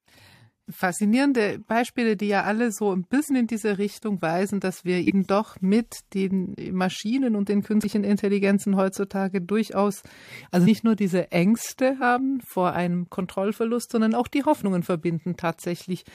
faszinierende Beispiele, die ja alle so ein bisschen in diese Richtung weisen, dass wir eben doch mit den Maschinen und den künstlichen Intelligenzen heutzutage durchaus, also nicht nur diese Ängste haben vor einem Kontrollverlust, sondern auch die Hoffnungen verbinden tatsächlich,